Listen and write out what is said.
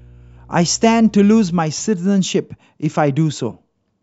I stand to lose my citizenship if I do so